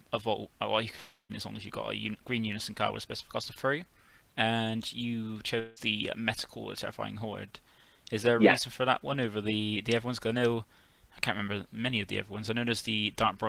evolve. Well, you can as long as you've got a un green unison card with a specific cost of three and you chose the Meta-Cooler Terrifying Horde. Is there a yeah. reason for that one over the the everyone's gonna know? I can't remember many of the other ones. I know there's the Dark Broly